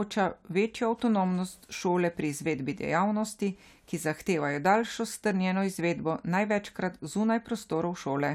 večjo avtonomnost šole pri izvedbi dejavnosti, ki zahtevajo daljšo strnjeno izvedbo, največkrat zunaj prostorov šole.